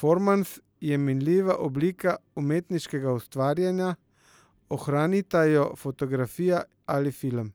Performans je minljiva oblika umetniškega ustvarjanja, ohranita jo fotografija ali film.